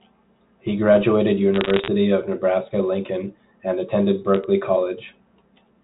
He graduated University of Nebraska-Lincoln and attended Berklee College.